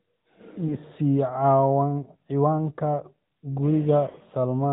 sii ciwaanka guriga Salman